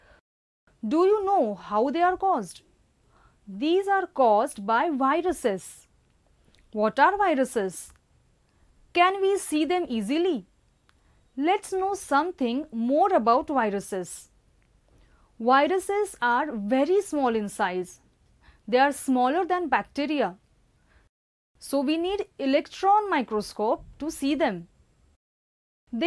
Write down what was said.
Do you know how they are caused? These are caused by viruses. What are viruses? Can we see them easily? Let's know something more about viruses. Viruses are very small in size. They are smaller than bacteria. So we need electron microscope to see them. They